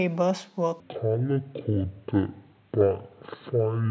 cables were colour coded but the fire